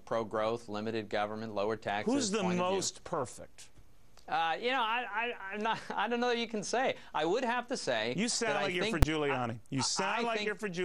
pro growth, limited government, lower taxes. Who's the most perfect? Uh, you know, I, I, am not. I don't know that you can say. I would have to say. You sound like you're for Giuliani. I, you sound I like think, you're for